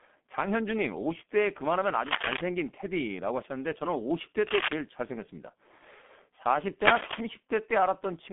장현주님, 50대에 그만하면 아주 잘생긴 테디라고 하셨는데 저는 50대 때 제일 잘생겼습니다. 40대나 30대 때 알았던